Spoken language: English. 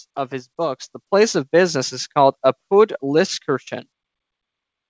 of his books the place of business is called "apud Lyskirchen".